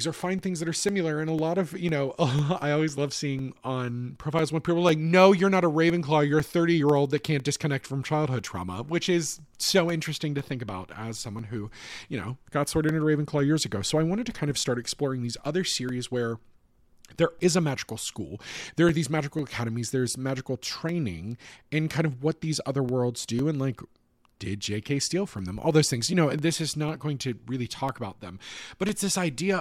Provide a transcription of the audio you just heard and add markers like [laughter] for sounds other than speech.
or find things that are similar. And a lot of, you know, [laughs] I always love seeing on profiles when people are like, no, you're not a Ravenclaw, you're a 30 year old that can't disconnect from childhood trauma, which is so interesting to think about as someone who, you know, got sorted into Ravenclaw years ago. So I wanted to kind of start exploring these other series where there is a magical school. There are these magical academies. There's magical training and kind of what these other worlds do and like did JK steal from them? All those things. You know, this is not going to really talk about them, but it's this idea